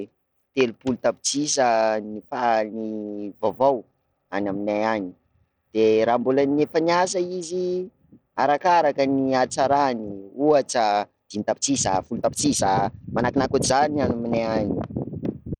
telopolo tapitrisa ny fa- ny vaovao any aminay any, de raha mbola- ny efa niasa izy arakaraka ny hatsarany ohatra, dimy tapitrisa, folo tapitrisa manakinaky otranzay ny aminay any.